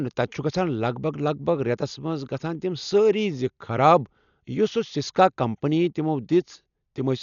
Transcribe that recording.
تتہِ چھُ گژھان لگ بگ لگ بگ رٮ۪تس منٛز گژھان تِم سٲری زٕ خراب یس سۄ سسکا کمپٔنی تِمو دِژ تِم